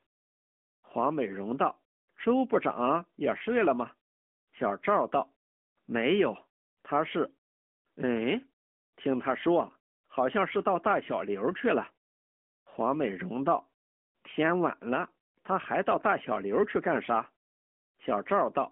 黄美荣道：“周部长也睡了吗？”小赵道：“没有，他是……嗯，听他说好像是到大小刘去了。”黄美荣道：“天晚了，他还到大小刘去干啥？”小赵道